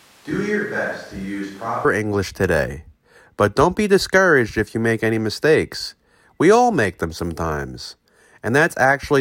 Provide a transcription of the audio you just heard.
do your best to use proper English today. But don't be discouraged if you make any mistakes. We all make them sometimes. And that's actually